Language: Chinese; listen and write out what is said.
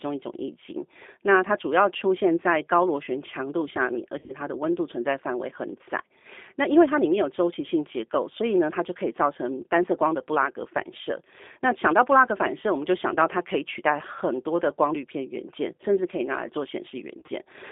中一种易晶，那它主要出现在高螺旋强度下面，而且它的温度存在范围很窄。那因为它里面有周期性结构，所以呢，它就可以造成单色光的布拉格反射。那想到布拉格反射，我们就想到它可以取代很多的光滤片元件，甚至可以拿来做显示元件。